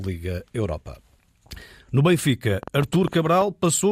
Liga Europa. No Benfica, Artur Cabral passou